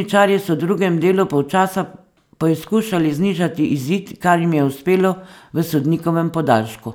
Topničarji so v drugem delu polčasa poizkušali znižati izid, kar jim je uspelo v sodnikovem podaljšku.